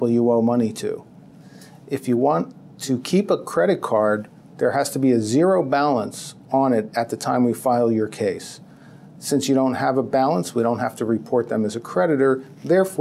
you owe money to. If you want to keep a credit card, there has to be a zero balance on it at the time we file your case. Since you don't have a balance, we don't have to report them as a creditor, therefore,